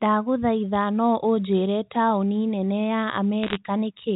ndagũthaitha no ũjĩire taũni Nene ya Amerika nĩ kĩĩ